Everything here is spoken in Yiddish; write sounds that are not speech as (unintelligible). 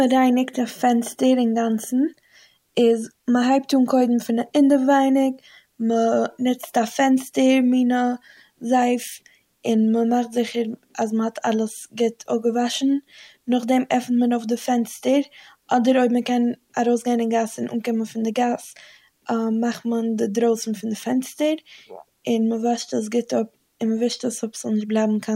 מ'רייניגט א פענסטער אינגאנצן איז מ'הייבט אן קודם פון (unintelligible) אינעווייניג, מ'נוצט א פענסטער מינע זייף, און מ'מאכט זיכער אז מ'האט אלעס גוט אפגעוואשן, נאכדעם עפנט מען אויף די פענסטער אדער אויב מ'קען ארויסגיין אין גאס און אנקומען פון די גאס (hesitation) מאכט מען די דרויסן פון די פענסטער, (noise) און מ'וואשט עס גוט אפ, און מ'ווישט עס אפ ס'זאל נישט בלייבן קיין